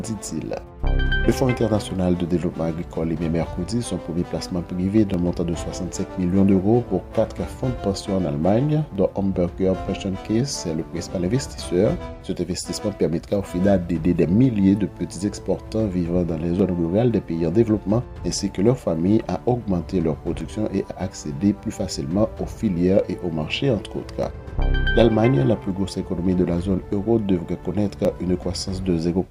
dit-il. Le Fonds international de développement agricole émet mercredi son premier placement privé d'un montant de 65 millions d'euros pour quatre fonds de pension en Allemagne, dont Hamburger Pension Case est le principal investisseur. Cet investissement permettra au final e d'aider des milliers de petits exportants vivant dans les zones rurales des pays en développement ainsi que leurs familles à augmenter leur production et à accéder plus facilement aux filières et aux marchés, entre autres. L'Allemagne, la plus grosse économie de la zone euro, devrait connaître une croissance de